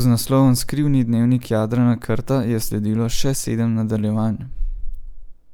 z naslovom Skrivni dnevnik Jadrana Krta je sledilo še sedem nadaljevanj.